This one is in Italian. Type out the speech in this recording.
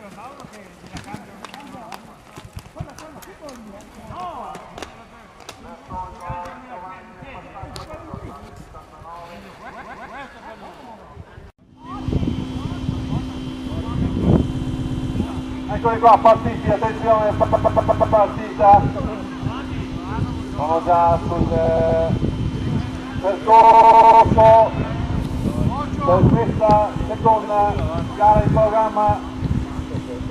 Eccoli qua, partiti, attenzione, partita. Sono già sul percorso per questa seconda gara in programma.